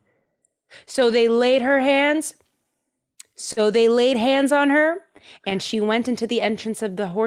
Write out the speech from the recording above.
So they laid her hands, so they laid hands on her, and she went into the entrance of the horse